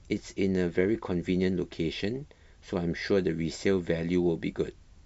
it's in a very convenient location so I'm sure the resale value will be good